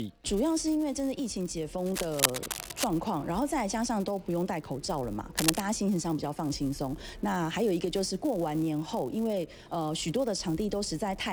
毕。主要是因为真的疫情解封的状况，然后再加上都不用戴口罩了嘛，可能大家心情上比较放轻松。那还有一个就是过完年后，因为呃许多的场地都实在太